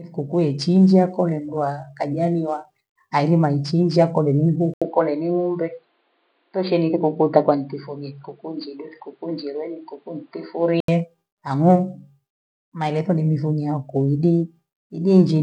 sikukuu ye chinja kole mlwa kajaniwa haele maichinja kole ni nguku, kole ni ng'ombe, teshe ni kukukuta kwa ntifumi kukunji du, kukunji lemi, kukunji ntifuliye, hano marieta ni mzuni yakuidi inji